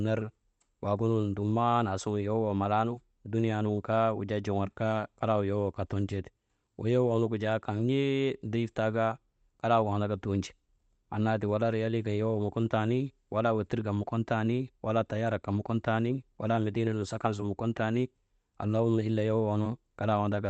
ner, waagu nun dumman aasuŋun yowoo malaa nu, duniyaa nun kaa, wujaa juŋar kaa kalagu yowoo kaa ton̰te, yowoo nuŋgu jaa kan n̰ee deif taa kaa kalaagu andaka tunji, annaa ti, walaa riyalii kan yowoo mukontaani, walaa wetir kan yowoo mukokn tani, walaa tayaarak kan mukon taani, wala medinee nun sakan sun mukontanii, yowoonu, yowoonu, ila kallgu